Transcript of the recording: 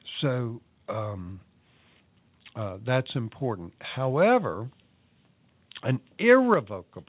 So um, uh, that's important. However, an irrevocable